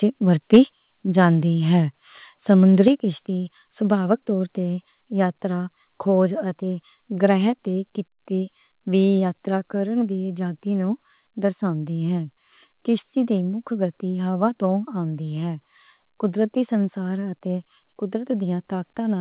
ورتّی جاندی ہے۔ سمندری کشتی صاف طور تے، دی مکھی طاقت ہوا توں آؤندی ہے۔ قدرتی سنسار اتے قدرت دیاں طاقتّاں